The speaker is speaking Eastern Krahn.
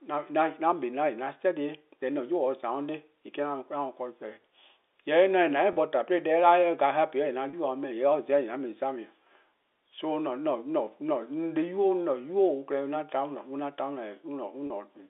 'kpa 'nynor :yee' an study eh, :yee deh 'an-a'a: 'yu :daa or za eh-: an mu ya pobo-'. :yee' :mor 'on se-eh :dou'+ bo :to 'de deh 'ye kpa :yee' 'an yuba-a mu 'meh-', :yee' :mor or za-eh :yee' an mu-eh examine. So 'an 'de-di :doi'-: 'an-a' 'nynuu: 'o-: an-a' :dhororn' an po-a 'on 'an